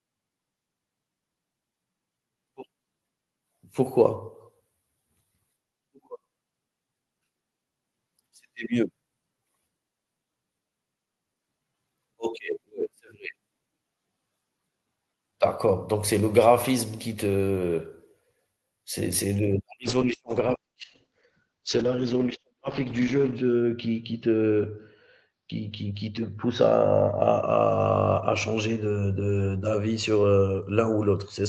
pourquoi? C'était mieux. OK, ouais, c'est vrai. D'accord, donc c'est le graphisme qui te c'est c'est le la résolution gra c'est la résolution graphique du jeu de qui qui te qui qui qui te pousse à à à à changer de de d'avis sur, heu, l'un ou l'autre, c'est